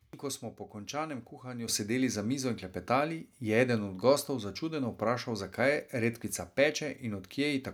In, ko smo po končanem kuhanju sedeli za mizo in klepetali, je eden od gostov začudeno vprašal zakaj redkvica peče in od kje ji